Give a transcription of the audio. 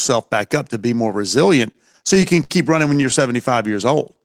yourself back up to be more resilient so you can keep running when you're 75 years old.